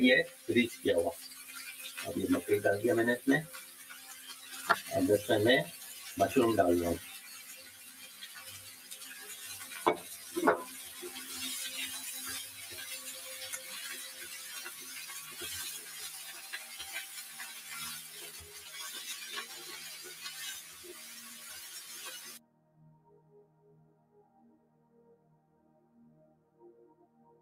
है फ्रीज किया हुआ अब ये मकई डाल दिया मैंने इसमें अब इसमें मैं मशरूम डाल रहा हूँ